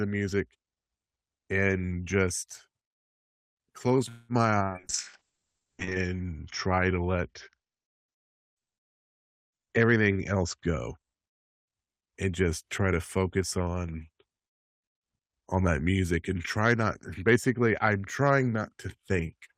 to music and just close my eyes and try to let everything else go and just try to focus on on that music and try not basically i'm trying not to think